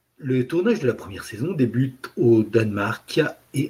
Le tournage de la première saison débute en au Danemark et